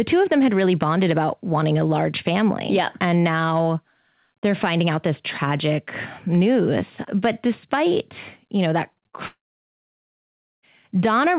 the two of them had really bonded about wanting a large family. Yeah. And now they're finding out this tragic news. But despite, you know, that Donnah